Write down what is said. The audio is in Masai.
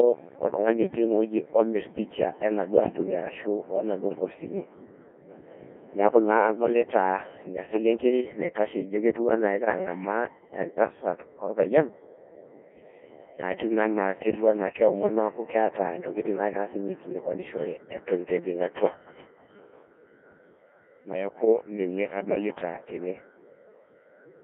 oltungani otii ene omirr picha enaduo ampuni arashu oonaduo nkopisini. Neeku naa adolita ina selenkei naitasho ijo ketiu enaa kekira angamaa entasat orpayian, naitiu naa enaa ketiu enaa keomon neeku keeta intokitin naakira sininche aikilikuanishore eton itu ejing atua. Neeku ninye adolita tene.